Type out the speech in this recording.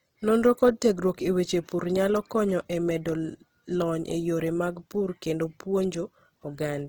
Nonro kod tiegruok e weche pur nyalo konyo e medo lony e yore mag pur kendo puonjo oganda.